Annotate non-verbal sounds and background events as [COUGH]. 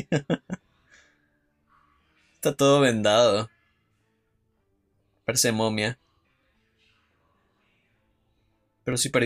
[LAUGHS] Está todo vendado. Parece momia. Pero si perdió